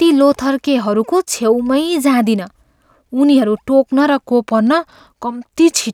ती लोथर्केहरूको छेउमै जादिनँ। उनीहरू टोक्न र कोपर्न कम्ती छिटो